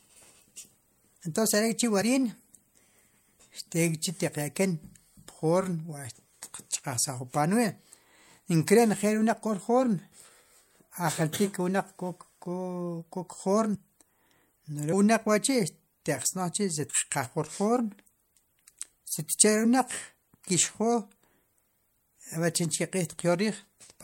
entos arekchi wu arin tekchi teq yaken pjonr wat tqchqensaj wu pan nkare njel re wna'q kjo rjon ajaltil ke wna'q k'o k'o kjorn re wna'q wa chi teq tz'ojchi si teqja'j wurjon si tchare wna'qw chixjo aver chichike q'ij tyol rij